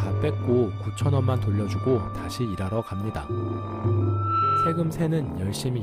다 뺏고 9천원만 돌려주고 다시 일하러 갑니다. 세금 세는 열심히